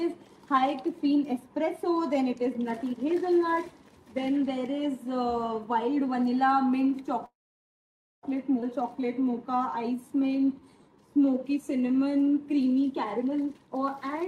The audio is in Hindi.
is high Fin espresso then it is nutty hazelnut Then there is uh, wild vanilla, mint chocolate chocolate mocha, ice mint, smoky cinnamon, creamy caramel, or uh,